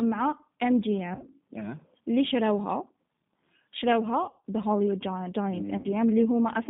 مع ام جي ام اللي شراوها شراوها ذا هوليوود جاينت ام جي ام اللي هما اصلا